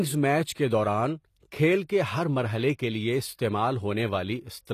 match کے دوران کھیل کے ہر مرحلے کے لیے استعمال ہونے والی اصطلاح